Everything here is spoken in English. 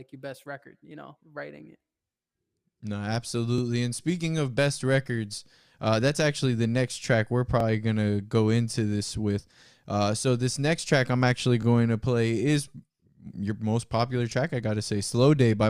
like your best record, you know, writing it. No, absolutely. And speaking of best records, uh, that's actually the next track we're probably going to go into this with. Uh, so, this next track I'm actually going to play is your most popular track, I got to say Slow Day by